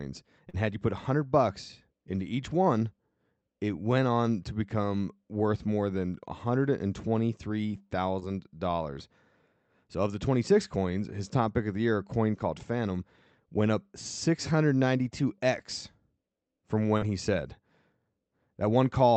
and had you put 100 bucks into each one, it went on to become worth more than $123,000. So, of the 26 coins, his top pick of the year, a coin called Fantom, went up 692x from when he said. That one call